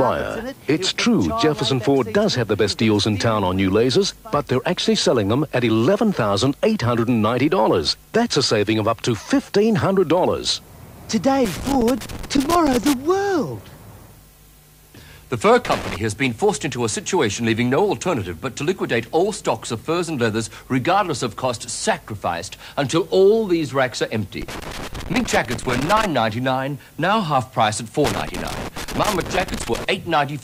liar. it's true, Jefferson Ford does have the best deals in town on new Lasers, but they're actually selling them at $11,890. That's a saving of up to $1,500. Today, Ford, tomorrow the world. The fur company has been forced into a situation leaving no alternative but to liquidate all stocks of furs and leathers, regardless of cost, sacrificed until all these racks are empty. Mink jackets were $9.99, now half price at $4.99. Marmot jackets were $8.95,